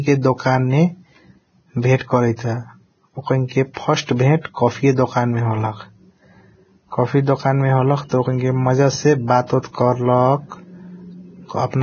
के दोकन मे वेट करैत बा ओकैनक फर्स्ट वेट कोफी के दोकन मे होलख । कोफी दोकन मे होलख त ओकैनके मज़ा से बात ओट करतल्ख अपना